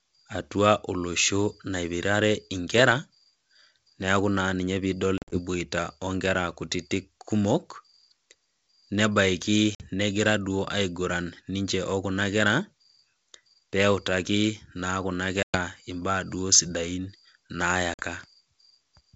atua oloshonaipirare inkera neeku naa inapidol eboita onkera kutitik kumok nebaiki negira duo aiguran ninche okuna kera peutaki naa kuna kera imbaa duo sidain nayaka.